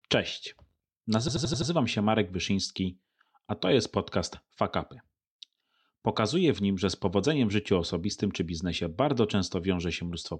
Cześć, nazywam się Marek Wyszyński, a to jest podcast Fakapy. Pokazuję w nim, że z powodzeniem w życiu osobistym czy biznesie bardzo często wiąże się mnóstwo